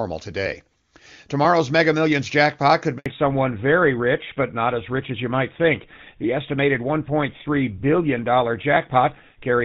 normal today. Tomorrow's Mega Millions jackpot could make someone very rich, but not as rich as you might think. The estimated $1.3 billion jackpot carries